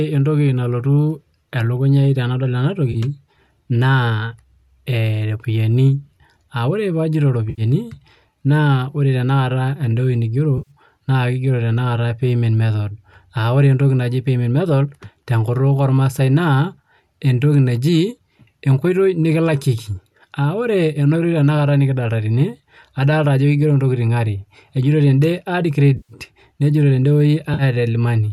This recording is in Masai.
entoki nalotu elukunya ai tenadol enatoki naa eh iropiyiani aore pajito iropiyiani naa ore tenakata ende wueji nigero naa kigero tena kata payment method aore tenakata entoki naji payment method tenkutuk ormasae naa entoki naji enkoitoi nikilakieki aore ena oitoi nikidolta tene adalta ajo kigero intokitin are ejito tende add credit nejo tende wueji airtel money